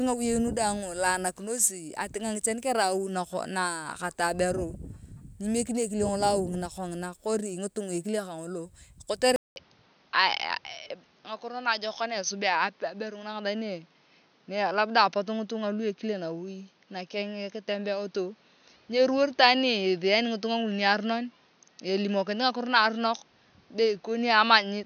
ngawiei nu daang ilanakipyhi atinga ngichan karai awi nakon nakati aheru nyimiekini ekile ngolo awi ngina kongina kori ngitunga ekile kongolo kotere aee ee) ngakiro naajokok na esubia aberu ngina ngathain nee nee labda apotu ngitunga lua ekile nawi nakeng kitembewotu nyaruwor itwaan niithani ngitunga niaronon ni elimukinot ngakiro na aronok be ikoni aai ama